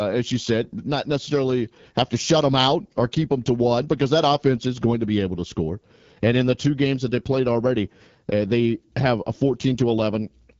as she said, not necessarily have to shut them out or keep them to one because that offense is going to be able to score. And in the two games that they played already, uh, they have a 14 to 11